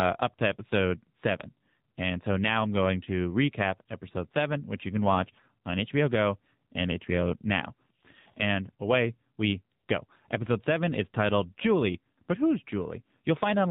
uh, up to episode seven. And so now I'm going to recap episode seven, which you can watch on HBO Go and HBO Now. And away we go. Episode seven is titled Julie, but who's Julie? You'll find out in